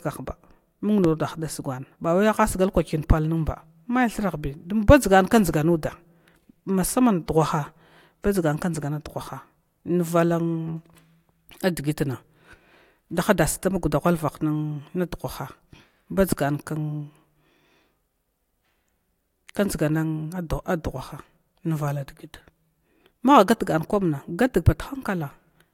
dugahba mung wara mung nudha dasugwa bawa asgal kwgy inpal nnba don badʒagnkdfand nuda, masama dughaha badʒgankdʒgan duhaha nvalan a dgitna, daha das dam guda whalvah na dugwava badʒan kdʒana valadig maha gargan kwaban kalan.